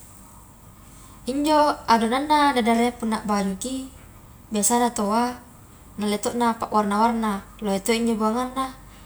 injo adonanna dadarayya punna bajuki biasana taua nulle to napawarna-warna lohe to injo buanganna,